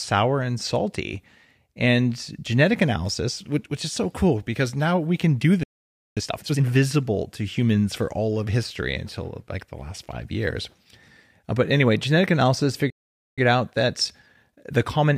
sour and salty. And genetic analysis, which, which is so cool because now we can do this stuff. This was invisible to humans for all of history until like the last five years. Uh, but anyway, genetic analysis figured out that the common